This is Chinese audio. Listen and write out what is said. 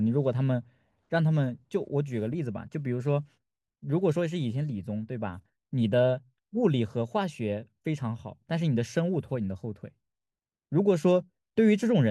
你如果他们让他们就我举个例子吧，就比如说，如果说是以前理综对吧，你的物理和化学非常好，但是你的生物拖你的后腿。如果说对于这种人